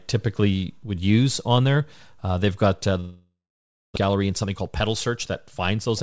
typically would use on there. Uh, they've got the gallery and something called Petal Search that finds those